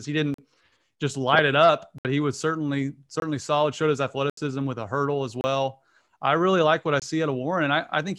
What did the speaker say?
He didn't just light it up, but he was certainly certainly solid. Showed his athleticism with a hurdle as well. I really like what I see out of Warren. I, I think